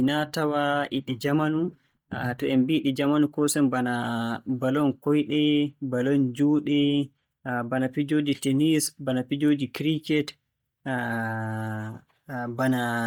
finaa-tawaa e ɗi jamanu. To en mbi'ii ɗi jamanu koosen bana balon koyɗe balon juuɗe, bana pijooji tennis, bana pijooji kiriiket. Bana - bana